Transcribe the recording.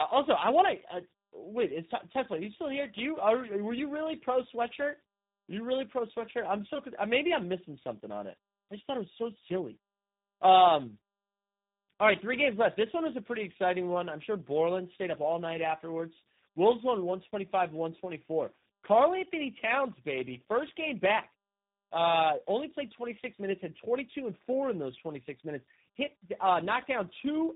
also, I want to uh, wait. Is T- Tesla? Are you still here? Do you are? Were you really pro sweatshirt? Are you really pro sweatshirt? I'm so good. Uh, maybe I'm missing something on it. I just thought it was so silly. Um, all right, three games left. This one was a pretty exciting one. I'm sure Borland stayed up all night afterwards. Wolves won 125 124. Karl Anthony Towns, baby, first game back. Uh, only played 26 minutes, had 22 and four in those 26 minutes. Hit, uh, knocked down two